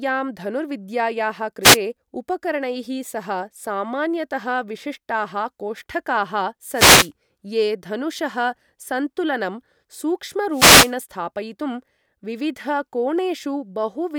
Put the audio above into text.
धनुर्विद्यायाः कृते उपकरणैः सह सामान्यतः विशिष्टाः कोष्ठकाः सन्ति ये धनुषः सन्तुलनं सूक्ष्मरूपेण स्थापयितुं, विविधकोणेषु